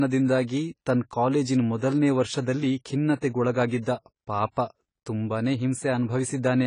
ಒಂಟಿತನದಿಂದಾಗಿ ತನ್ ಕಾಲೇಜಿನ್ ಮೊದಲ್ನೇ ವರ್ಷದಲ್ಲಿ ಖಿನ್ನತೆಗ್ ಒಳಗಾಗಿದ್ದ, ಪಾಪ.. ತುಂಬಾನೇ ಹಿಂಸೆ ಅನ್ಭವ್ಸಿದಾನೆ